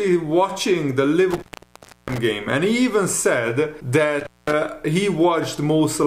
watching the Liverpool game, and he even said that uh, he watched Mo